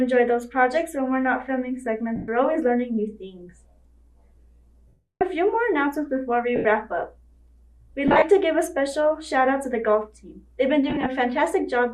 enjoyed those projects. When we're not filming segments, we're always learning new things. have a few more announcements before we wrap up. We'd like to give a special shout out to the golf team. They've been doing a fantastic job